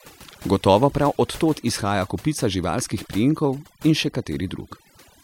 Gotovo prav odtod izhaja kopica živalskih priimkov in še kateri drug.